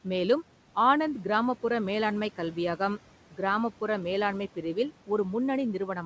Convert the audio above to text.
மேலும், ஆனந்த் கிராமப்புற மேலாண்மைக் கல்வியகம் கிராமப்புற மேலாண்மைப் பிரிவில் ஒரு முன்னணி